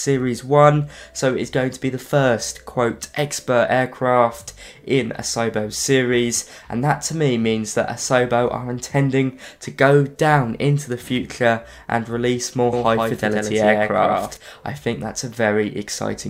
Series 1, so it is going to be the first, quote, expert aircraft in Asobo series, and that to me means that Asobo are intending to go down into the future and release more high fidelity aircraft. I think that's a very exciting